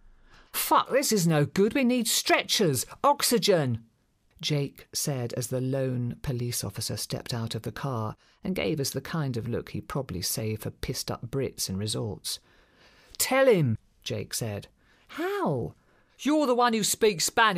Fuck, this is no good. We need stretchers, oxygen, Jake said as the lone police officer stepped out of the car and gave us the kind of look he'd probably save for pissed up Brits in resorts. Tell him, Jake said. How? You're the one who speaks